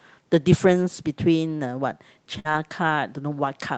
the difference between uh what CHAS card don't know what card